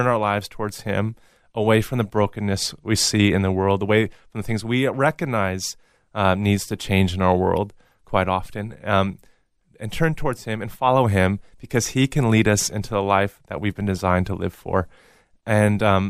our lives towards Him, away from the brokenness we see in the world, away from the things we recognize uh, needs to change in our world quite often, um, and turn towards Him and follow Him because He can lead us into the life that we've been designed to live for. And um,